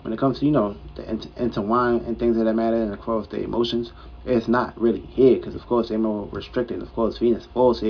when it comes to, you know, the intertwine and things of that matter and across the emotions, it's not really here because of course they're more restricted of course venus falls